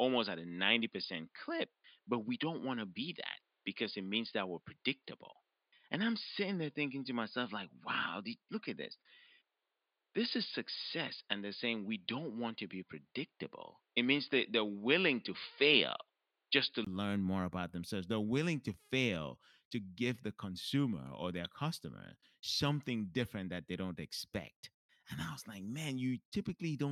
almost at a ninety percent clip, but we don't want to be that because it means that we're predictable." And I'm sitting there thinking to myself, like, "Wow, look at this." this is success and they're saying we don't want to be predictable it means that they're willing to fail just to learn more about themselves. They're willing to fail to give the consumer or their customer something different that they don't expect. And I was like, man, you typically don't